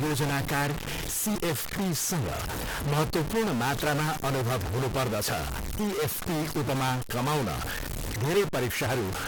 योजनाकार सिएफपीसँग महत्त्वपूर्ण मात्रामा अनुभव हुनुपर्दछ सिएफपी उपमा कमाउन धेरै परीक्षाहरू